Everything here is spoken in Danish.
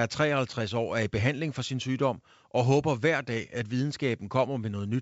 er 53 år, er i behandling for sin sygdom og håber hver dag, at videnskaben kommer med noget nyt,